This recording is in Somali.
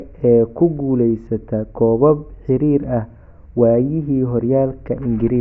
ee ku guulaysta koobab xiriir ah waayihii xooryaalka ingriska.